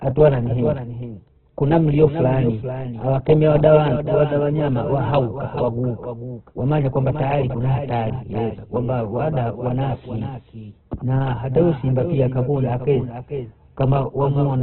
hatoa nanihii kama mlio Fulani awakemea dawanu waada Wanyama wahauka waguka wamanya kwamba tayari kuna hatari yeza kwamba wada wana akili, na hata huyo simba pia kakua na akeza kama wamwona